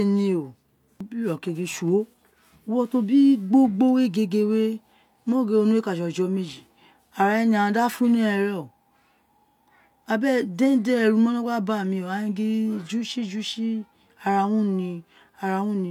ni o mo gba biro kégi ti obi gbogbo wé gege wé mo ro gin onwé ka sé ọjọ meji ara rẹ ni aghan da fu ara rẹ nọ rẹ o dẹndẹn ẹru ba mi o a ni gingin jusi jusi ara ro ni ara ro ni